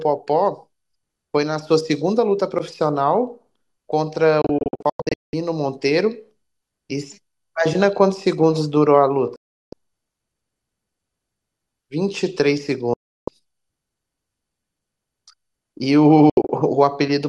Popó foi na sua segunda luta profissional contra o Valdevino Monteiro. E se- imagina quantos segundos durou a luta? 23 segundos. E o, o apelido